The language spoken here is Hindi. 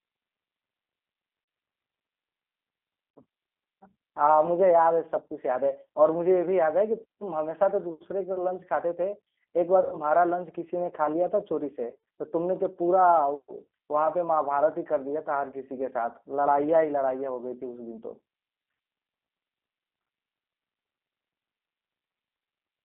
हाँ मुझे याद है सब कुछ याद है और मुझे ये भी याद है कि तुम हमेशा तो दूसरे का लंच खाते थे एक बार तुम्हारा लंच किसी ने खा लिया था चोरी से तो तुमने तो पूरा वहां पे महाभारत ही कर दिया था हर किसी के साथ लड़ाइयाँ ही लड़ाइयाँ हो गई थी उस दिन तो